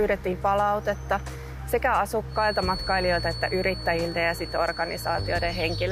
pyydettiin palautetta sekä asukkailta, matkailijoilta että yrittäjiltä ja sitten organisaatioiden